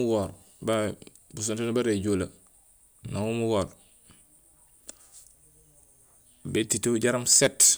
umugoor babé busonténoor bara éjoole. Nang umugoor bétito jaraam séét